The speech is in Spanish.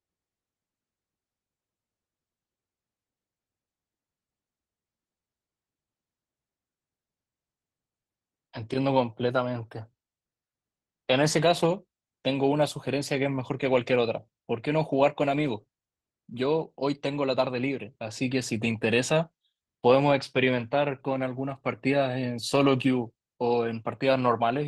Entiendo completamente. En ese caso, tengo una sugerencia que es mejor que cualquier otra. ¿Por qué no jugar con amigos? Yo hoy tengo la tarde libre, así que si te interesa, podemos experimentar con algunas partidas en solo queue o en partidas normales